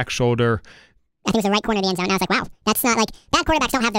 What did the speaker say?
shoulder. I think it was the right corner of the end zone, and I was like, wow, that's not like bad quarterbacks don't have those